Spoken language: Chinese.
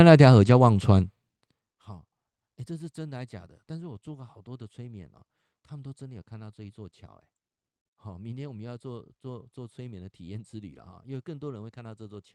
那条河叫忘川。好，哎，这是真的还是假的？但是我做过好多的催眠哦，他们都真的有看到这一座桥，哎。好，明天我们要做做做催眠的体验之旅了哈，因为更多人会看到这座桥